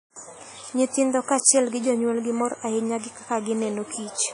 Nyithindo kaachiel gi jonyuolgi mor ahinya gi kaka ginenoKich.